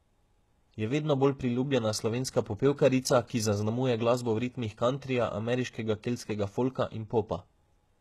Je vedno bolj priljubljena slovenska popevkarica, ki zaznamuje glasbo v ritmih kantrija, ameriškega, keltskega folka in popa.